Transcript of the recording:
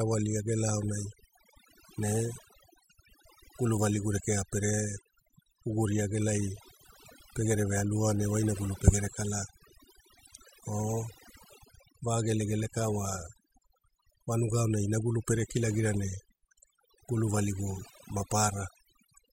rawalia gela aonai ne guluvaligu rekea pere uguria gelai pegereve aluoa ne wa inagulu pegere kalaa o va gelegele ka wa vanuga aonai inagulu pere kilagira ne guluvaligu maparara